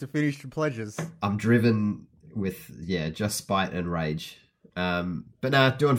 to finish your pledges. I'm driven with yeah, just spite and rage. Um, but nah, doing